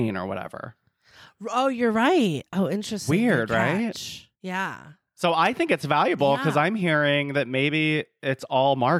or whatever. Oh, you're right. Oh, interesting. Weird, right? Yeah. So I think it's valuable because yeah. I'm hearing that maybe it's all